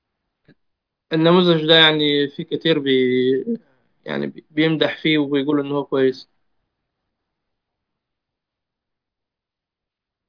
النموذج ده يعني في كتير بي يعني بي- بيمدح فيه وبيقول ان هو كويس